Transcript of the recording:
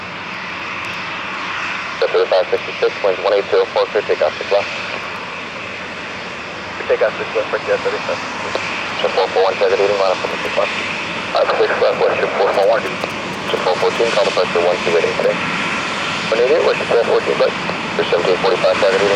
for the 566, 1804, clear takeoff 6 left. Clear takeoff 6 left, break jet 37. 441, target 80, line up on the 6 left. Uh, 6 left, west, 441, 414, call the pressure 12886. Grenadier, One eight eight. is 414 foot. Your 1745 target eating